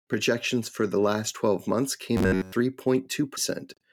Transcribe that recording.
Projections for the last 12 months came in at 3.2%.